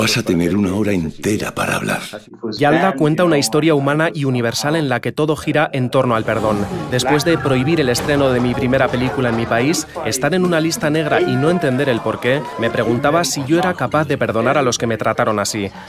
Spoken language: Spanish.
Vas a tener una hora entera para hablar. Pues, Yalda cuenta una historia humana y universal en la que todo gira en torno al perdón. Después de prohibir el estreno de mi primera película en mi país, estar en una lista negra y no entender el porqué, me preguntaba si yo era capaz de perdonar a los que me trataron así.